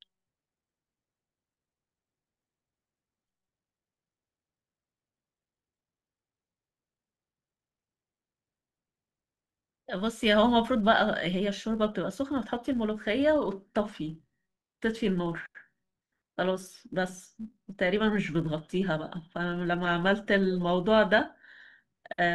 بصي هو المفروض بقى هي الشوربة بتبقى سخنة بتحطي الملوخية وتطفي تطفي النار خلاص بس تقريبا مش بتغطيها بقى فلما عملت الموضوع ده